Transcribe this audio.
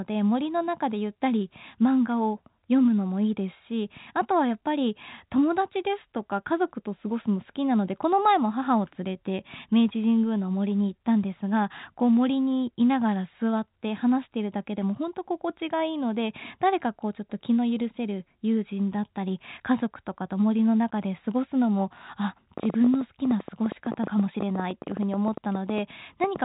で森の中でゆったり漫画を読むのもいいですしあとはやっぱり友達ですとか家族と過ごすの好きなのでこの前も母を連れて明治神宮の森に行ったんですがこう森にいながら座って話しているだけでも本当心地がいいので誰かこうちょっと気の許せる友人だったり家族とかと森の中で過ごすのもあ自分の好きな過ごし方かもしれないっていうふうに思ったので何か